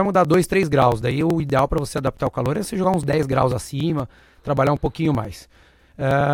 mudar 2, 3 graus. Daí o ideal para você adaptar o calor é você jogar uns 10 graus acima, trabalhar um pouquinho mais. É,